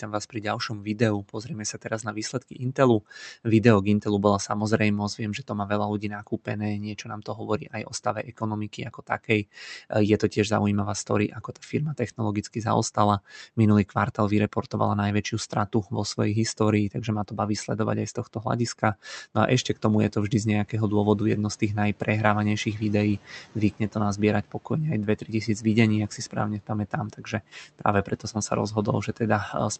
vás pri ďalšom videu. Pozrieme sa teraz na výsledky Intelu. Video k Intelu bola samozrejmosť, viem, že to má veľa ľudí nakúpené, niečo nám to hovorí aj o stave ekonomiky ako takej. Je to tiež zaujímavá story, ako tá firma technologicky zaostala. Minulý kvartál vyreportovala najväčšiu stratu vo svojej histórii, takže ma to baví sledovať aj z tohto hľadiska. No a ešte k tomu je to vždy z nejakého dôvodu jedno z tých najprehrávanejších videí. Zvykne to zbierať pokojne aj 2-3 tisíc videní, ak si správne pamätám, takže Práve preto som sa rozhodol, že teda e,